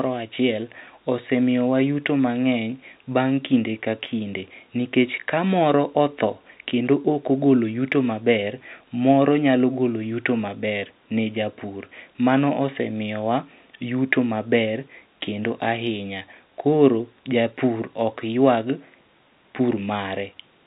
achiel osemiyowa yuto mang'eny bang' kinde k kinde. Nikech ka moro otho kendo okogolo yuto maber, moro nyalo golo yuto maber ne japur, mano osemiyowa yuto maber kendo ahinya. Koro japur ok yuag pur mare.